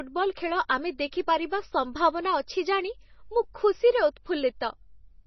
Football ଖେଳ ଆମେ ଦେଖିପାରିବା ସମ୍ଭାବନା ଅଛି ଜାଣି ମୁଁ ଖୁସିରେ ଉତ୍ଫୁଲ୍ଲିତ।